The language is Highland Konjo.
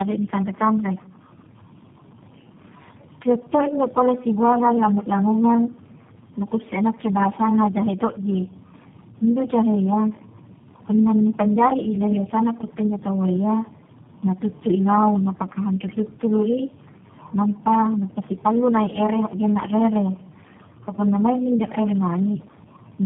rie ni kanre-kanre, rie to injo pole sibuangeng lamu-lamungang nu kusse a nakke bahasana jahe to ji injo jahea punna nipanjari ile biasana kutte njo taua iya natuttu i naung napakahancuru tutturoi nampa napasipallu naik ere haggengna rere, kapunnamaingmi injo rere naik